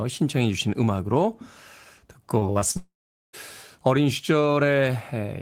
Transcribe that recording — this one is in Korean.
신청해 주신 음악으로 듣고 왔습니다. 어린 시절에